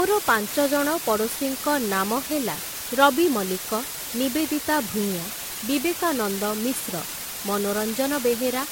ମୋର ପାଞ୍ଚଜଣ ପଡ଼ୋଶୀଙ୍କ ନାମ ହେଲା ରବି ମଲ୍ଲିକ, ନିବେଦିତା ଭୂୟାଁ, ବିବେକାନନ୍ଦ ମିଶ୍ର, ମନୋରଞ୍ଜନ ବେହେରା,